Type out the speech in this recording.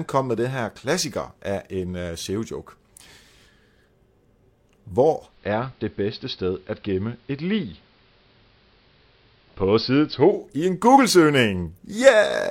kom med det her klassiker af en øh, SEO-joke. Hvor er det bedste sted at gemme et lig? På side 2 i en Google-søgning. Yeah!